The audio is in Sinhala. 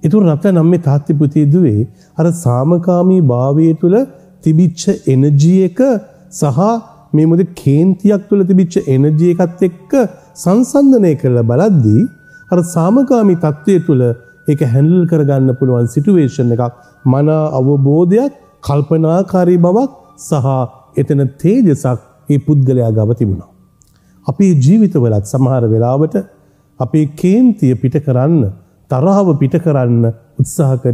ඉතුරු රත්න නම් මේ තාත්තිපුතේ දුවේ අර සාමකාමී භාවය තුළ තිබිච්ච එනර්ජි එක සහ මේ මොද කේන්තියක් තුළ තිබිච්ච එනර්ජි එකත් එක්ක සංසන්ධනය කරලා බලද්දී අර සාමකාමී தත්ත්වය තුළ ඒක හැන්ඩල් කරගන්න පුළුවන් සිටුේෂන් එකක් මන අවබෝධයක් කල්පනාකාරී බවක් සහ එතන තේජසක් ඒ පුද්ගලයා ගව තිබුණා. අපේ ජීවිතවලත් සමහර වෙලාවට අපේ කේන්තිය පිට කරන්න තරහව පිට කරන්න උත්සාහ